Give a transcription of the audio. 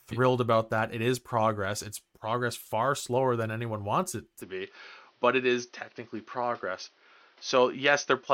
thrilled about that. It is progress. It's progress far slower than anyone wants it to be, but it is technically progress so yes, they're